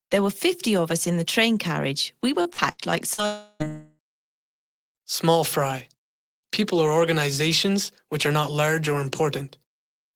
There were 50 of us in the train carriage. We were packed like sardines. Small fry. People or organizations which are not large or important.